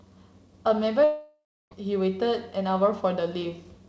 a member he waited an hour for the lift